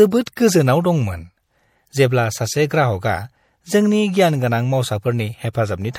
जोबोद गोजोनाव दंमोन, जेब्ला सासे ग्राहकआ जोंनि गियानगोनां मावसाफोरनि हेफाजाबनि